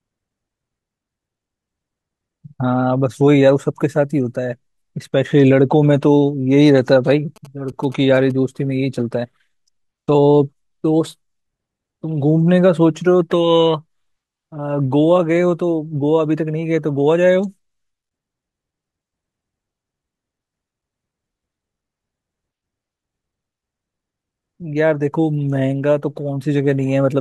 हाँ बस वही यार वो सबके साथ ही होता है स्पेशली लड़कों में तो यही रहता है भाई लड़कों की यारी दोस्ती में यही चलता है तो दोस्त तुम घूमने का सोच रहे हो तो अ, गोवा गए हो तो गोवा अभी तक नहीं गए तो गोवा जाए यार देखो महंगा तो कौन सी जगह नहीं है मतलब